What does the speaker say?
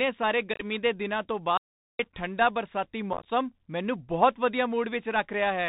ਸਾਰੇ ਗਰਮੀ ਦੇ ਦਿਨਾਂ ਤੋਂ ਬਾਅਦ, ਇਹ ਠੰਡਾ ਬਰਸਾਤੀ ਮੌਸਮ ਮੈਨੂੰ ਬਹੁਤ ਵਧੀਆ ਮੂਡ ਵਿੱਚ ਰੱਖ ਰਿਹਾ ਹੈ।